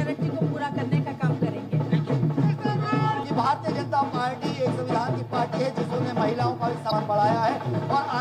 की पार्टी है जिसने महिलाओं का भी सम्मान बढ़ाया है और